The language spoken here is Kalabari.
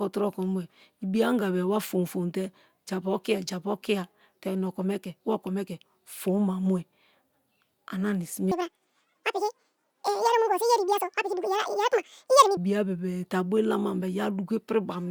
troko-troko mue lbi-anga be-e wa fom-fom te japu oke̠ye̠ japu okiya te i̠ okome ke̠, wa okome ke foma mue ane ani sime bra. wa piki i yeri omongibo so i̠ yeri ibiyaso wa piki dugo, yeri kuma i yeri ibiya bebe-e te̠ abolamam a dugo-ipiriba